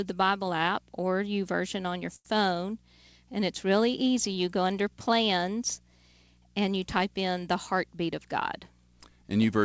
the Bible app or YouVersion on your phone. And it's really easy. You go under plans and you type in the heartbeat of God. And